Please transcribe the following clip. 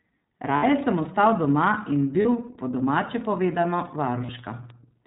Raje sem ostal doma in bil, po domače povedano, varuška.